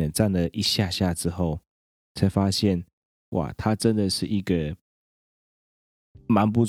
呢，站了一下下之后，才发现，哇，他真的是一个蛮不